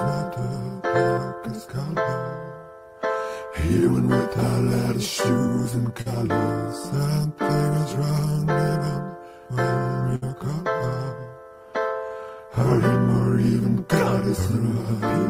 not the darkest color. Even with our shoes and colors, something is wrong even when you color. Hurry more even God is not